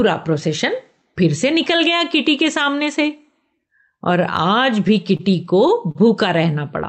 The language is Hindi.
प्रोसेशन फिर से निकल गया किटी के सामने से और आज भी किटी को भूखा रहना पड़ा